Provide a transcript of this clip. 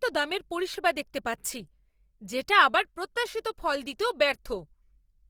দামের পরিষেবা দেখতে পাচ্ছি, যেটা আবার প্রত্যাশিত ফল দিতেও ব্যর্থ।